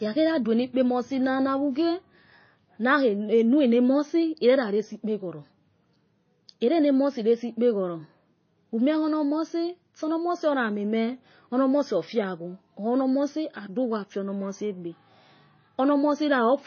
ikhakheya duani ekr emosina wugwa na. enuana. omosi erela lasi. ekpeholor. elens omosi lasi ekpehole umie ono-omosi-itso. ono. omesi owa meme. ono. omosi ofia. khu. or adukhua kuo ono-omosi egbe. ono-omosi la